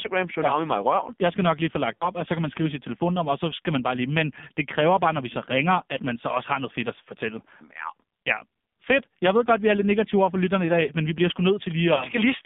Instagram, så ja. mig i røven. Jeg skal nok lige få lagt op, og så kan man skrive sit telefonnummer, og så skal man bare lige... Men det kræver bare, når vi så ringer, at man så også har noget fedt at fortælle. Ja. Ja. Fedt. Jeg ved godt, vi er lidt negative over for lytterne i dag, men vi bliver sgu nødt til lige at... skal lige